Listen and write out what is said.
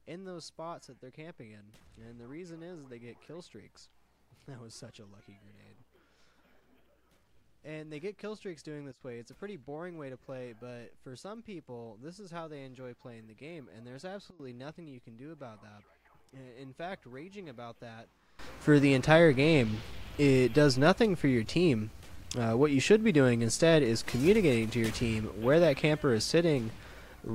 in those spots that they're camping in. And the reason is they get kill streaks. That was such a lucky grenade. And they get kill streaks doing this way. It's a pretty boring way to play, but for some people, this is how they enjoy playing the game, and there's absolutely nothing you can do about that. In fact, raging about that for the entire game, it does nothing for your team. Uh, what you should be doing instead is communicating to your team where that camper is sitting